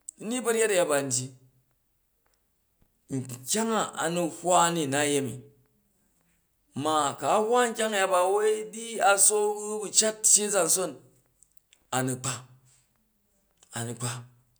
ba̱ryyat ba ba̱n chyyi, nkyang a a nu hwa ni uwa yeni, ma ku a̱ hwa nkyang a̱ya ba di a̱ sook bu̱ cat tyyi a̱za̱nson a̱ nu kpa, a nmu lpa,